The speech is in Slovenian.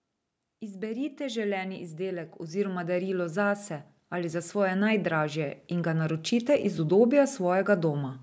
Izberite želeni izdelek oziroma darilo zase ali za svoje najdražje in ga naročite iz udobja svojega doma.